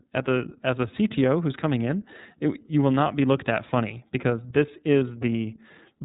at the as a CTO who's coming in, it, you will not be looked at funny because this is the